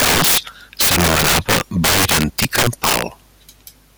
verticals s'anomenava vaire antic en pal.